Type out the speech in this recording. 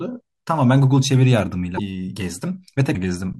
Tamamen Google çeviri yardımıyla e, gezdim ve tek gezdim